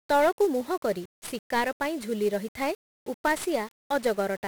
ତଳକୁ ମୁହଁକରି ଶିକାର ପାଇଁ ଝୁଲି ରହିଥାଏ, ଉପାସିଆ ଅଜଗରଟା ।